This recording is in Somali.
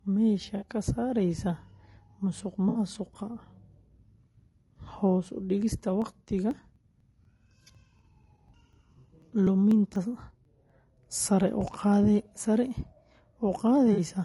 meesha ka saaraysa musuqmaasuqa, hoos u dhigaysa waqti luminta, sare u qaadaysa